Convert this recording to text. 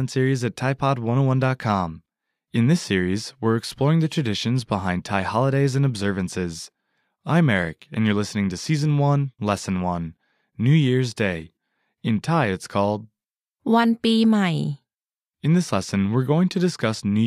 series at ThaiPod101.com. In this series, we're exploring the traditions behind Thai holidays and observances. I'm Eric, and you're listening to Season 1, Lesson 1 New Year's Day. In Thai, it's called mai. In this lesson, we're going to discuss New